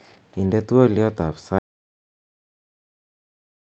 inde twolyot ab sait